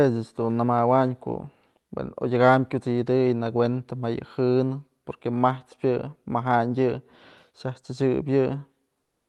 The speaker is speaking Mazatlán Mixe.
ëch dun namawayn ko'o we'en odyëkam kyusidëy, nakuenta ma yë jënën porque mat'spë yë majandyë yë, xyaj t'sëchëb yë